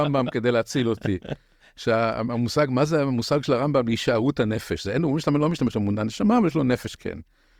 לרמב"ם כדי להציל אותי. שהמושג, מה זה המושג של הרמב"ם? הישארות הנפש. זה אין, הוא לא משתמש במונח נשמה, אבל יש לו נפש כן.